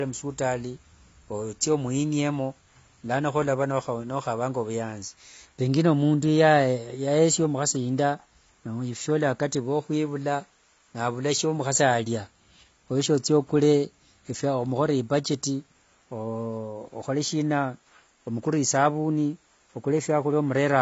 musivitali othie omuiniemo lano khuwalava nokhavanga vuyanzi. Pengine mundu yayeresia mukhasi indaa, neshiola wakati wa khwivula navula shia mukhasi alia, okhoyeshe othie okule efia, omukhorere ibudget okholesina, omukurire isabuni, okule shiakhulia omurererao